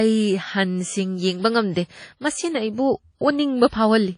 ꯑꯩ ꯍꯟꯁꯤꯡ ꯌꯦꯡꯕ ꯉꯝꯗꯦ, ꯃꯁꯤꯅ ꯑꯩꯕꯨ ꯑꯣꯅꯤꯡꯕ ꯐꯥꯎꯍꯜꯂꯤ꯫